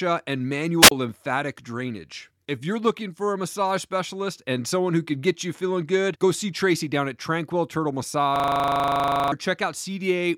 sha and manual lymphatic drainage. If you're looking for a massage specialist and someone who could get you feeling good, go see Tracy down at Tranquil Turtle Massage. check out CDA